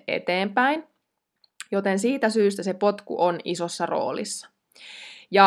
eteenpäin, joten siitä syystä se potku on isossa roolissa. Ja